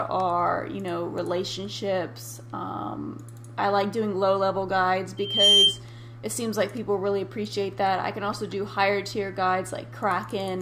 are, you know, relationships. Um, I like doing low level guides because it seems like people really appreciate that. I can also do higher tier guides like Kraken